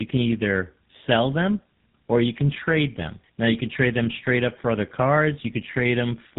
You can either sell them or you can trade them. Now you can trade them straight up for other cards, you could trade them